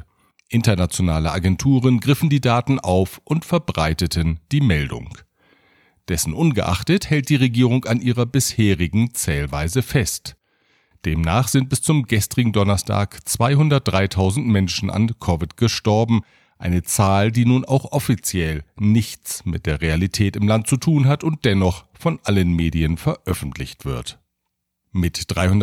Internationale Agenturen griffen die Daten auf und verbreiteten die Meldung. Dessen ungeachtet hält die Regierung an ihrer bisherigen Zählweise fest. Demnach sind bis zum gestrigen Donnerstag 203.000 Menschen an Covid gestorben, eine Zahl, die nun auch offiziell nichts mit der Realität im Land zu tun hat und dennoch von allen Medien veröffentlicht wird. Mit